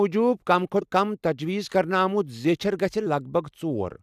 موٗجوٗب کم کھوتہٕ کم تَجویٖز کرنہٕ آمُت زیچھر گژھہِ لگ بگ ژۄر.